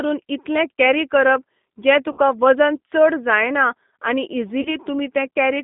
करून इतलें कॅरी करप, जें तुका वजन चड जायना आनी इजिली तुमी तें कॅरी